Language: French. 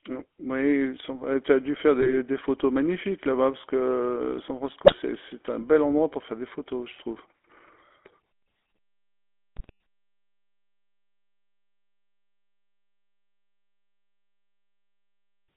Oui, San- euh, tu as dû faire des, des photos magnifiques là-bas, parce que San Francisco, c'est, c'est un bel endroit pour faire des photos, je trouve.